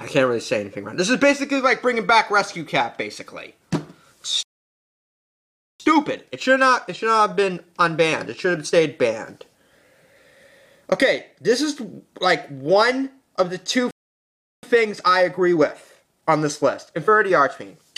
I can't really say anything right. This is basically like bringing back Rescue Cat, basically. Stupid. It should not, it should not have been unbanned. It should have stayed banned. Okay, this is like one of the two things I agree with on this list. Infernity Archfiend.